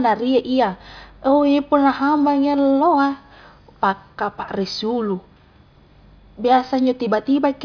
na rie iya, oh iya punna habangi alloa, pakkaparrisi ulu, biasa injo tiba-tibaki